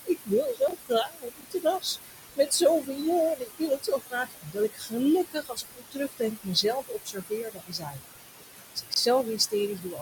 ik wil zo graag op een terras met zoveel en ik wil het zo graag. En dat ik gelukkig, als ik nu terugdenk, mezelf observeerde en zei, nou als ik zo hysterisch doe